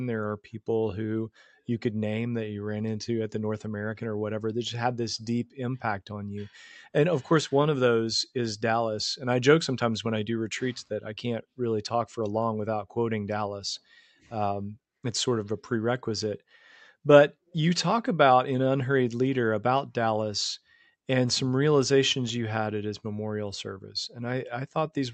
there are people who you could name that you ran into at the North American or whatever that just had this deep impact on you. And of course, one of those is Dallas. And I joke sometimes when I do retreats that I can't really talk for a long without quoting Dallas. Um, it's sort of a prerequisite. But you talk about in Unhurried Leader about Dallas and some realizations you had at his memorial service. And I, I thought these